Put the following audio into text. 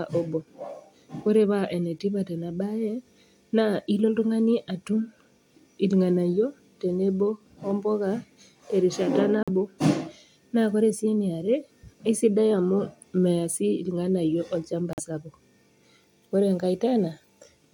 obo. Ore paa enetipat ena bae naa ilo oltung'ani atum ilng'anayio tenebo imboga terishata nabo. Naa ore sii eniarie, eisidai amu meya ilng'anayio olchamba sapuk. Ore enkai tena,